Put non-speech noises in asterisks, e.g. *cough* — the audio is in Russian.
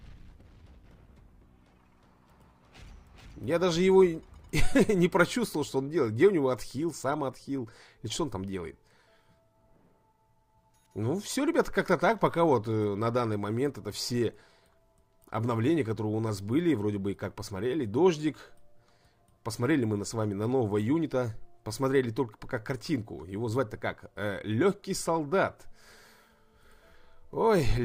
Я даже его *laughs* не прочувствовал, что он делает. Где у него отхил, сам отхил. И что он там делает? Ну, все, ребята, как-то так. Пока вот э, на данный момент это все обновления, которые у нас были. Вроде бы как посмотрели. Дождик. Посмотрели мы на, с вами на нового юнита. Посмотрели только пока картинку. Его звать-то как? Э, легкий солдат. Ой,